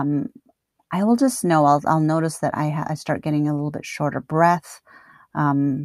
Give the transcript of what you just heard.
um, I will just know I'll, I'll notice that I, ha- I start getting a little bit shorter breath, um,